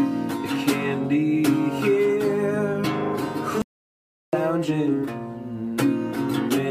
candy here. Who's lounging